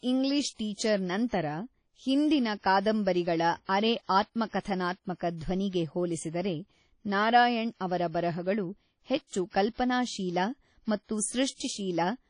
English teacher’ ನಂತರ, ಹಿಂದಿನ ಕಾದಂಬರಿಗಳ ಅರೆ-ಆತ್ಮಕಥನಾತ್ಮಕ ಧ್ವನಿಗೆ ಹೋಲಿಸಿದರೆ ನಾರಾಯಣ್ ಅವರ ಬರಹಗಳು ಹೆಚ್ಚು ಕಲ್ಪನಾಶೀಲ ಮತ್ತು ಸೃಷ್ಟಿಶೀಲ